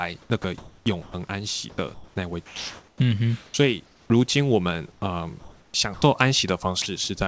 来那个永恒安息的那位主。嗯哼，所以如今我们呃享受安息的方式，是在